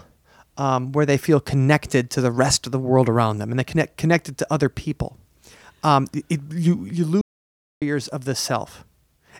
um, where they feel connected to the rest of the world around them, and they connect connected to other people. Um, it, you you lose barriers of the self